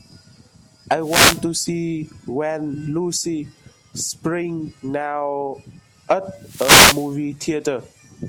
I want to see Wenn Lucy springt now at a movie theatre.